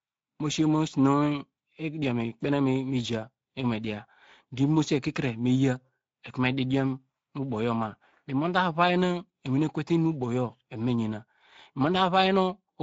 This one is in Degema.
idiom iyor ikpe nu konu mi ga imosi yor ekikre me ya ekei me didiom, mi mode avai nu ekevete enu. Mi mote avai nu